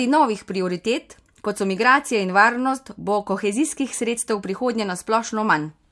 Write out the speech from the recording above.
novih prioritet, kot so migracije in varnost, bo kohezijskih sredstev v prihodnje na splošno manj.